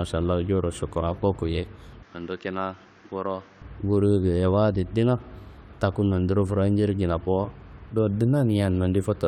mašallawu jowuro šukurongoko yeyi nondi kina wuro wu adi duna taku nondiro franjerkina bo, do dunanian nondi futalan